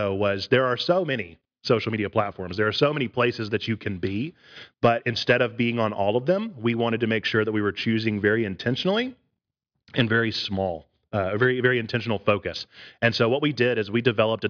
go was there are so many social media platforms. There are so many places that you can be, but instead of being on all of them, we wanted to make sure that we were choosing very intentionally and very small. Uh, a very very intentional focus. And so what we did is we developed a